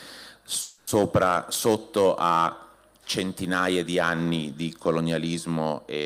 sopra, sotto a centinaia di anni di colonialismo e